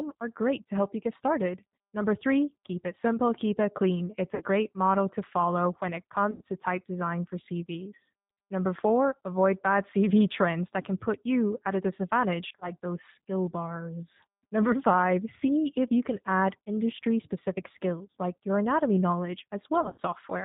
are great to help you get started. Number three, keep it simple, keep it clean. It's great model to follow when it comes to type design for CVs. Number four, avoid bad CV trends that can put you at a disadvantage, like those skill bars. Number five, see if you can add industry specific skills like your anatomy knowledge as well as software.